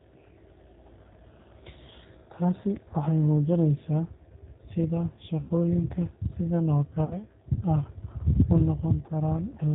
taasi waxay muujineysa sida shaqooyinka sidan o kale ah unoqon karaan